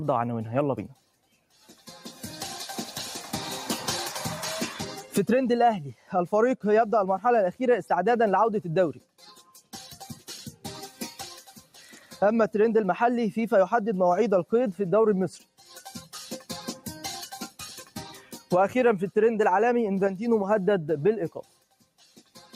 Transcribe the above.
وعناوينها يلا بينا في ترند الاهلي الفريق يبدا المرحله الاخيره استعدادا لعوده الدوري اما الترند المحلي فيفا يحدد مواعيد القيد في الدوري المصري واخيرا في الترند العالمي انفانتينو مهدد بالايقاف